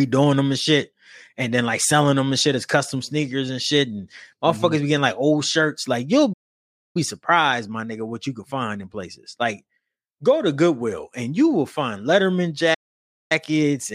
redoing them and shit, and then like selling them and shit as custom sneakers and shit, and mm-hmm. motherfuckers mm-hmm. be getting like old shirts. Like you'll be surprised, my nigga, what you could find in places. Like go to Goodwill and you will find Letterman jackets